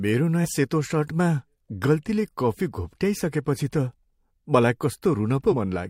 मेरो नयाँ सेतो सर्टमा गल्तीले कफी घोप्ट्याइसकेपछि त मलाई कस्तो रून पो मन